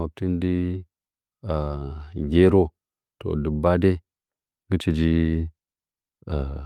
makutin ndɨ gero to dɨggbadai hɨchi nji